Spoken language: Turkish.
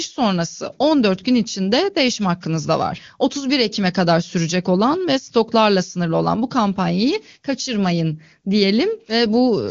sonrası 14 gün içinde değişim hakkınız da var. 31 Ekim'e kadar sürecek olan ve stoklarla sınırlı olan bu kampanyayı kaçırmayın diyelim. Ve bu